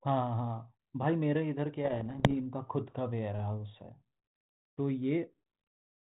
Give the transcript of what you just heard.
हाँ हाँ भाई मेरे इधर क्या है ना कि इनका खुद का वेयर हाउस है तो ये